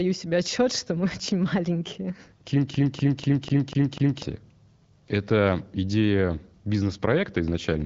себе отчет, что мы очень маленькие. Кинки-пати — это идея бизнес-проекта изначально,